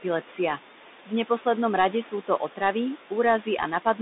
epilepsia. V neposlednom rade sú to otravy, úrazy a